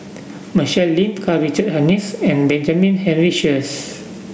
Michelle Lim Karl Richard Hanitsch and Benjamin Henry Sheares